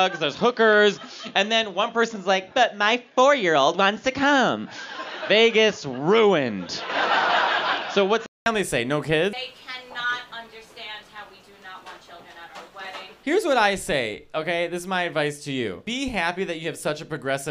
There's hookers, and then one person's like, "But my four-year-old wants to come." Vegas ruined. so what's the family say? No kids how we do not want children at our wedding. Here's what I say, okay? This is my advice to you. Be happy that you have such a progressive